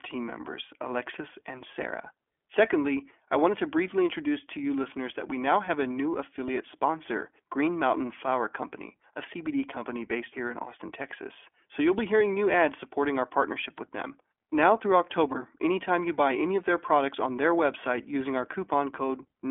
team members, Alexis and Sarah. Secondly, I wanted to briefly introduce to you listeners that we now have a new affiliate sponsor, Green Mountain Flower Company, a CBD company based here in Austin, Texas. So you'll be hearing new ads supporting our partnership with them. Now through October, anytime you buy any of their products on their website using our coupon code